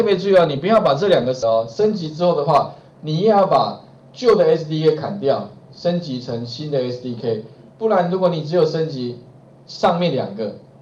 别注意哦，你不要把这两个升了哦。升级之后的话，你要把旧的 SDK 砍掉，升级成新的 SDK，不然如果你只有升级上面两个，